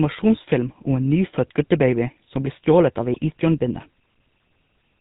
animasjonsfilm om en nyfødt guttebaby som blir stjålet av ei isbjørnbinne.